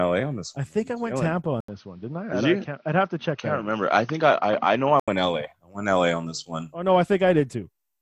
LA on this one? I think I went LA. Tampa on this one, didn't I? Did I you? I'd have to check. I can't out. remember. I think I, I, I know I went LA. I went LA on this one. Oh no, I think I did too.